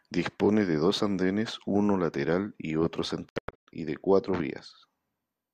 Dispone de dos andenes uno lateral y otro central y de cuatro vías.